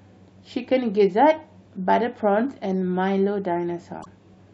Chicken Gizzard butter prawns and Milo Dinosaur